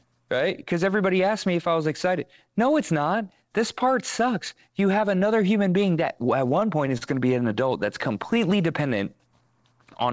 right? Because everybody asked me if I was excited. No, it's not. This part sucks. You have another human being that at one point is going to be an adult that's completely dependent on